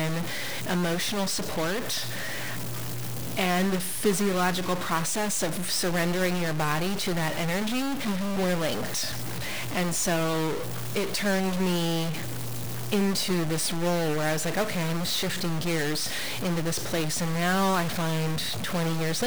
emotional support and the physiological process of surrendering your body to that energy mm-hmm. were linked. And so it turned me into this role where I was like, okay, I'm shifting gears into this place. And now I find 20 years